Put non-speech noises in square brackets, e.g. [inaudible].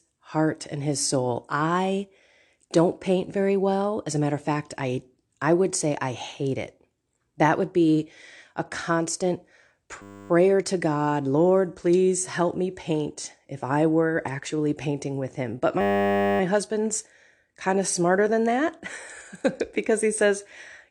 heart and his soul. I don't paint very well. As a matter of fact, I I would say I hate it. That would be a constant prayer to God, Lord, please help me paint if I were actually painting with him. But my husband's kind of smarter than that [laughs] because he says,